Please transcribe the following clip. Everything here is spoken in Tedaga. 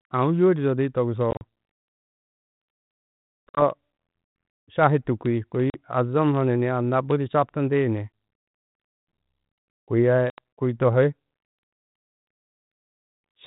aũ yûodi zodi togusoo to šahi tûki kôi azum hunu ni anna budi čabtindi ni kôi ai kôi tohi